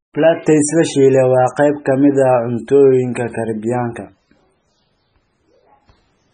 Plantains la shiilay waa qayb ka mid ah cuntooyinka Kariibiyaanka.